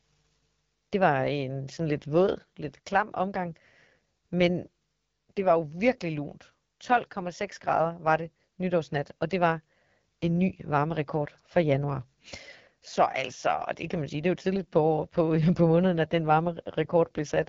Det var en sådan lidt våd, lidt klam omgang, men det var jo virkelig lunt. 12,6 grader var det nytårsnat, og det var en ny varmerekord for januar. Så altså, og det kan man sige, det er jo tidligt på, på, på måneden, at den varme rekord blev sat.